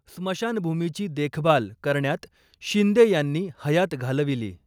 स्मशानभूमीची देखभाल करण्यात शिंदे यांनी हयात घालविली.